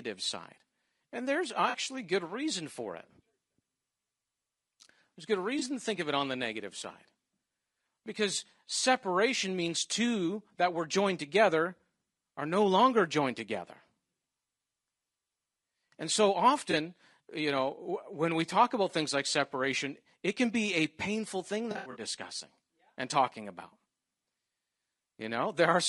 side. And there's actually good reason for it. There's good reason to think of it on the negative side. Because Separation means two that were joined together are no longer joined together. And so often, you know, when we talk about things like separation, it can be a painful thing that we're discussing and talking about. You know, there are